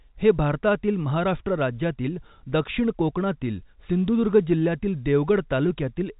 हे भारतातील महाराष्ट्र राज्यातील दक्षिण कोकणातील सिंधुदुर्ग जिल्ह्यातील देवगड तालुक्यातील